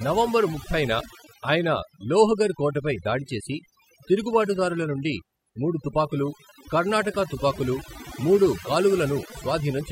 November ముప్పైన ఆయన లోహఘర్ కోటపై దాడి చేసి తిరుగుబాటుదారుల నుండి మూడు తుపాకులు, కర్ణాటక తుపాకులు, మూడు కాలువలను స్వాధీనం